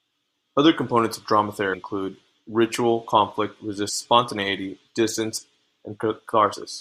Other components of drama therapy include ritual, conflict, resistance, spontaneity, distance and catharsis.